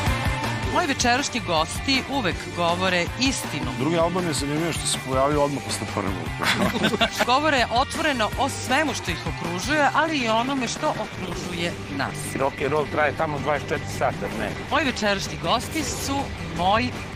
Moji večerašnji gosti uvek govore istinu. Drugi album je zanimljivo što se pojavio odmah posle prvog. govore otvoreno o svemu što ih okružuje, ali i onome što okružuje nas. Rock and roll traje tamo 24 sata ne. Moji večerašnji gosti su moji